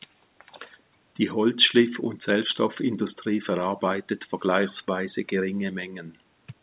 Die Holzschliff- und Zellstoffindustrie verarbeitet vergleichsweise geringe Mengen.